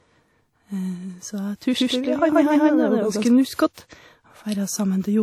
Så tusler vi hand i hand, og det er jo ganske nuskat å færra sammen til